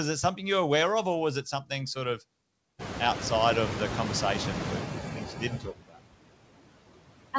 it something you were aware of, or was it something sort of outside of the conversation, were things you didn't talk about?